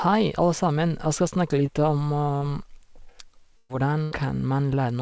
Hei, alle sammen, jeg skal snakke litt om hvordan kan man lære